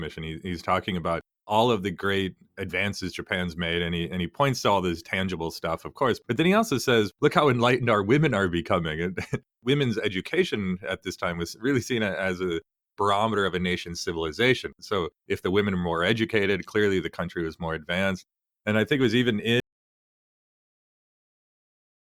mission. He, he's talking about all of the great advances Japan's made, and he and he points to all this tangible stuff, of course. But then he also says, "Look how enlightened our women are becoming." And women's education at this time was really seen as a barometer of a nation's civilization. So if the women were more educated, clearly the country was more advanced. And I think it was even in